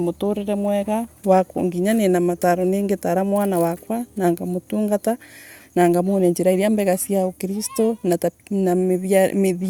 muturire mwega wakwa nginya nina mataaro mengi ningitaara mwana wakwa na ngamutungata na ngamwonia njira inia mbega cia kristu, na ta na mithiere